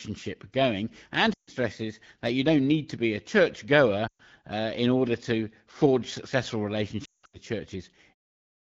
relationship going. And stresses that you don't need to be a church goer uh, in order to forge successful relationships with churches in your